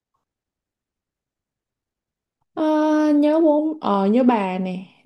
Ờ, nhớ bố, ờ, nhớ bà nè.